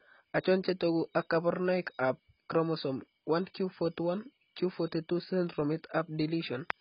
Achon chetogu ak kaborunoik ab Chromosome 1q41 q42 sndromit ab deletion?